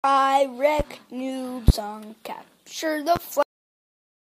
I wreck noobs on capture the flag.